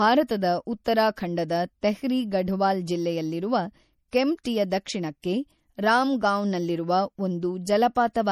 ಭಾರತದ ಉತ್ತರಾಖಂಡದ ತೆಹ್ರಿ ಗಢವಾಲ್ ಜಿಲ್ಲೆಯಲ್ಲಿರುವ ಕೆಂಪ್ಟಿಯ ದಕ್ಷಿಣಕ್ಕೆ, ರಾಮ್ ಗಾಂವ್‌ನಲ್ಲಿರುವ ಒಂದು ಜಲಪಾತವಾಗಿದೆ.